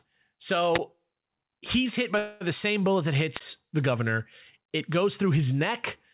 so he's hit by the same bullet that hits the governor. It goes through his neck,